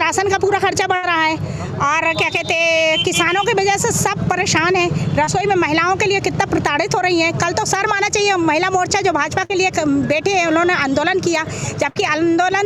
ration का पूरा खर्चा बढ़ रहा है और क्या कहते हैं किसानों की वजह से सब परेशान हैं रसोई में महिलाओं के लिए कितना प्रताड़ित हो रही हैं कल तो सर माना चाहिए महिला मोर्चा जो भाजपा के लिए बैठे हैं उन्होंने आंदोलन किया जबकि आंदोलन